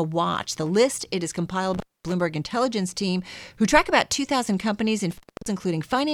watch. The list it is compiled Bloomberg Intelligence team, who track about 2,000 companies in including finance,